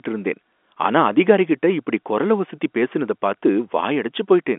இருந்தேன் ஆனா அதிகாரி கிட்ட இப்பிடி கொரல ஒசத்தி பேசினத பாத்து வாயடைச்சு போயிட்டேன்.